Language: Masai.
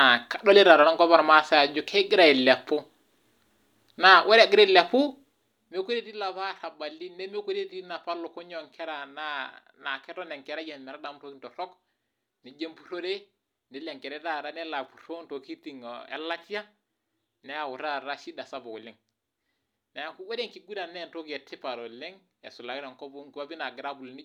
naa kadilita tenkop ormaasai ajo kegira ailepunye, naa ore egira ailepu, meekure etii ilapa arabali meekure etii napa lukuny nkera naa ketok enkerai ometadamu ntokiting tirok naijo empurore nelo enkerai taata nelo apuroo ntokiting elatia nayau taata shida sapuk oleng , neeku ore enkiguran naa entoki etipat oleng aisulaki nkwapi naagirae abulu naijo